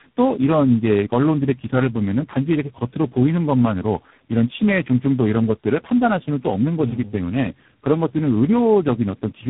또 이런 이제 언론들의 기사를 보면은 단지 이렇게 겉으로 보이는 것만으로 이런 치매 중증도 이런 것들을 판단할 수는 또 없는 것이기 음. 때문에 그런 것들은 의료적인 어떤 기준으로